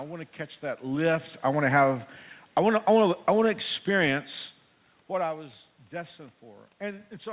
want to catch that lift. I want to have, I want to, I want to, I want to experience what I was destined for. And, and so,